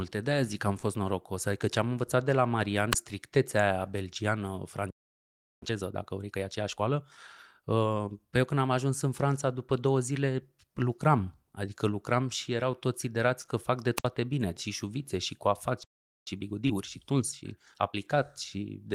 multe, de-aia zic că am fost norocos. Adică ce am învățat de la Marian, strictețea aia belgiană, franceză, dacă vrei că e aceeași școală, uh, pe eu când am ajuns în Franța, după două zile lucram. Adică lucram și erau toți siderați că fac de toate bine, și șuvițe, și coafat, și bigudiuri, și tuns, și aplicat, și de